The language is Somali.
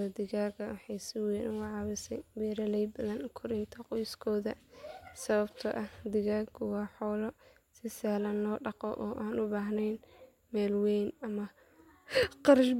digaaga waxay si weyn uga caawisay beeralay badan korinta qoysaskooda sababtoo ah digaagu waa xoolo si sahlan loo dhaqdo oo aan u baahnayn meel weyn ama kharash